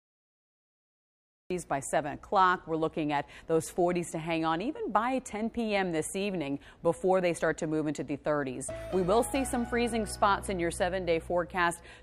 degrees by 7 o'clock. We're looking at those 40s to hang on even by 10 p.m. this evening before they start to move into the 30s. We will see some freezing spots in your seven day forecast